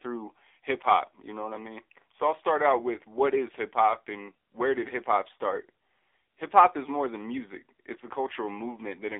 through hip hop. You know what I mean? So I'll start out with what is hip hop and where did hip hop start? Hip hop is more than music, it's a cultural movement that